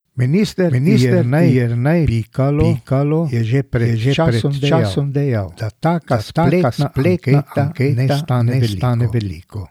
Minister Jernej Pikalo je že pred časom dejal, da taka spletna anketa ne stane veliko.